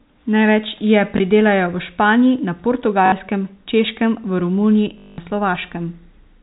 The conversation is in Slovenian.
Največ je pridelajo v Španiji, na Portugalskem, Češkem, v Romuniji na Slovaškem.